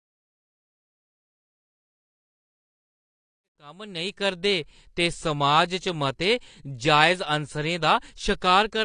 लोकें आसेआ बदनाम कीता जंदा ऐ जेह्ड़े कम्म नेईं करदे ते समाज च मते जायज़ अनसरें दा शकार